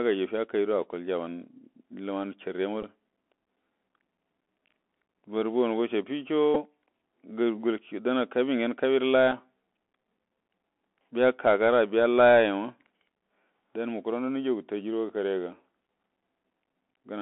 yayiju fiyakə yayido akul jaban luman charre marə borguwan go chafiso ga-gulki-dana kabiyan ngenə kəbirə laiya biya kagara biya kiyaye daumu kurando kujagu tajarwa kare ga